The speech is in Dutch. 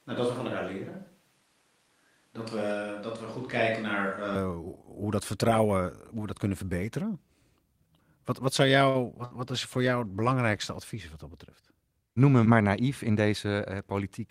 dat we van elkaar leren. Dat we, dat we goed kijken naar uh, hoe dat vertrouwen, hoe we dat kunnen verbeteren. Wat, wat, zou jou, wat, wat is voor jou het belangrijkste advies wat dat betreft? noem me maar naïef in deze uh, politiek